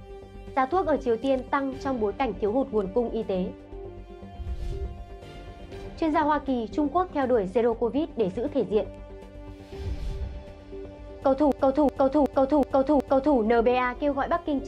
Giá thuốc ở Triều Tiên tăng trong bối cảnh thiếu hụt nguồn cung y tế. Chuyên gia Hoa Kỳ, Trung Quốc theo đuổi Zero Covid để giữ thể diện. Cầu thủ NBA kêu gọi Bắc Kinh